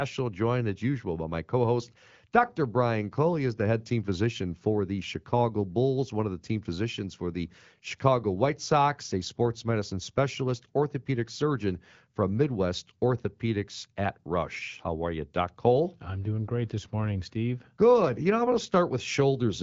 Kashul, joined as usual by my co host, Dr. Brian He is the head team physician for the Chicago Bulls, one of the team physicians for the Chicago White Sox, a sports medicine specialist, orthopedic surgeon from Midwest Orthopedics at Rush. How are you, Doc Cole? I'm doing great this morning, Steve. Good. You know, I want to start with shoulders